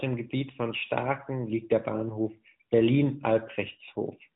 dem Gebiet von Staaken liegt der Bahnhof Berlin-Albrechtshof.